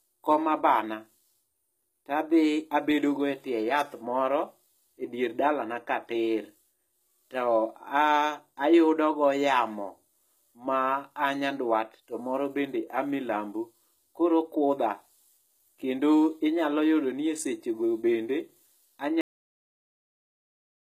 kom abana tadhi abedo go etie yath moro edier dalana ka tir to ayudo go yamo maa nyandwat to moro bende a milambo koro okudha kendo inyalo yudo ni eseche go bende anyalo